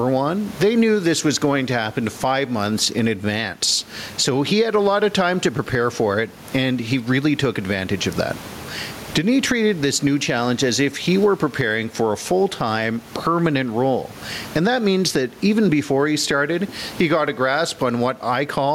Erwan, they knew this was going to happen five months in advance. So he had a lot of time to prepare for it, and he really took advantage of that. Denis treated this new challenge as if he were preparing for a full time, permanent role. And that means that even before he started, he got a grasp on what I call